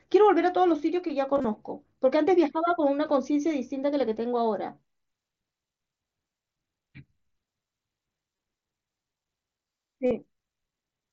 quiero volver a todos los sitios que ya conozco, porque antes viajaba con una conciencia distinta que la que tengo ahora. Sí,